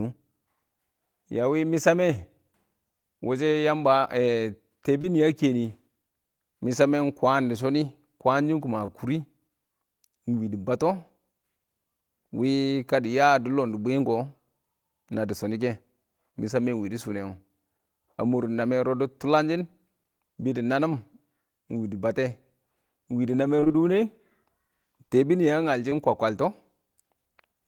wʊ a wɪɪn misha mɪ wishe yamba teebon nɪyɛ, misame iɪng kwan dɪ shni kwan shɪ kuma a kuri by wɪɪn dɪ batts kə dɪ ya dɪ bn dɪ bwɪm kʊ naddi shske mishame ingwi dɪ shuʊnɛ wo a murɪn naman rsdds tulangshin ingwi dɪ nanain iɪng wɪɪn dɪ batte ingwidi namen rodds woni teebon nɪyɛ yang angal shɪn kwakalts.